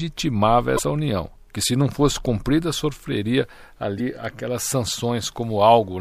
legitimava essa união, que se não fosse cumprida sofreria ali aquelas sanções como algo,